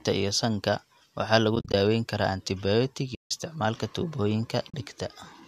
iyo sanka waxaa lagu daweyn karaa antibiyootik isticmaalka tubooyinka dhegta.